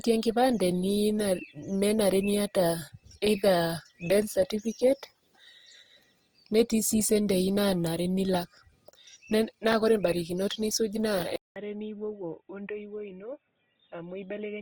enkipande nenare niata, either birthcertificate, netii sii isentii naanare nilak. naa barikinot nisuj naa enare nipuopuo we ntoiwuoi ino amu ibeleknyaki